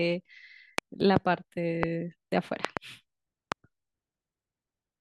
la parte de afuera.